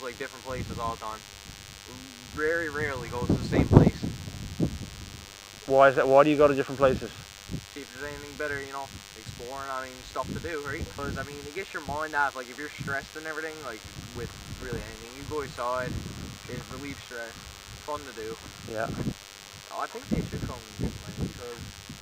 like different places all the time very rarely goes to the same place. Why is that? Why do you go to different places? See if there's anything better, you know, exploring, I mean, stuff to do, right? Because, I mean, it gets your mind off, like, if you're stressed and everything, like, with really anything, you go outside, it relieves stress. It's fun to do. Yeah. Oh, I think they should come to Newfoundland because